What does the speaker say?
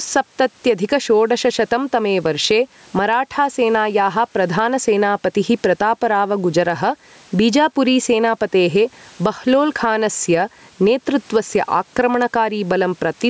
चतुःसप्तत्यधिक षोडशशतं तमे वर्षे, मराठासेनायाः प्रधानसेनापतिः प्रतापराव् गुजरः बिजापुरी सेनापतेः बह्लोल् खानस्य नेतृत्वस्य आक्रमणकारीबलं